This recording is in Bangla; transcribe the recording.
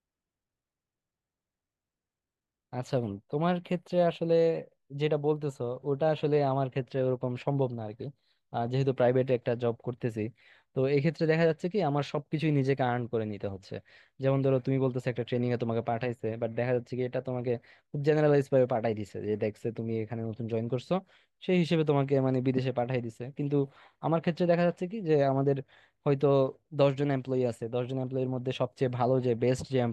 আচ্ছা বোন তোমার ক্ষেত্রে আসলে যেটা বলতেছো ওটা আসলে আমার ক্ষেত্রে ওরকম সম্ভব না আরকি আহ, যেহেতু প্রাইভেটে একটা জব করতেছি তো এক্ষেত্রে দেখা যাচ্ছে কি আমার সবকিছুই নিজেকে আর্ন করে নিতে হচ্ছে যেমন ধরো তুমি বলতেছো একটা ট্রেনিং এ তোমাকে পাঠাইছে বাট দেখা যাচ্ছে কি এটা তোমাকে খুব জেনারেলাইজ ভাবে পাঠাই দিছে যে দেখছে তুমি এখানে নতুন জয়েন করছো সেই হিসেবে তোমাকে মানে বিদেশে পাঠাই দিছে কিন্তু আমার ক্ষেত্রে দেখা যাচ্ছে কি যে আমাদের হয়তো দশজন এমপ্লয়ি আছে দশজন এমপ্লয়ির মধ্যে সবচেয়ে ভালো যে বেস্ট যে